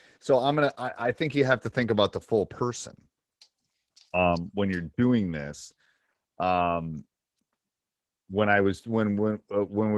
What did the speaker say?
So I'm gonna. I, I think you have to think about the full person um, when you're doing this. Um, when I was when when uh, when we